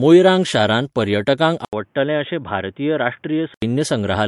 मोइरांग शारांत पर्यटकांक आवडटलें अशें भारतीय राष्ट्रीय सैन्य संग्रहालय